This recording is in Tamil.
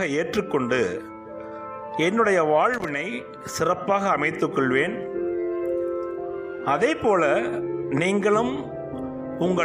ஏற்றுக்கொண்டு என்னுடைய வாழ்வினை சிறப்பாக அமைத்துக்கொள்வேன் அதே போல நீங்களும் உங்கள்